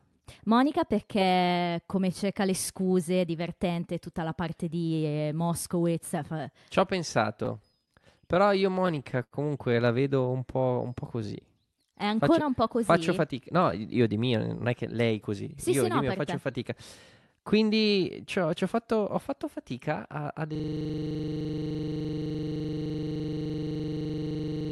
Monica perché come cerca le scuse, è divertente tutta la parte di eh, Moskowitz. Ci ho pensato, però io Monica comunque la vedo un po', un po così. È ancora faccio, un po' così. Faccio fatica. No, io di mio, non è che lei così. Sì, io sì, di no, mio faccio te. fatica. Quindi cioè, cioè ho, fatto, ho, fatto, fatica a, a, avevo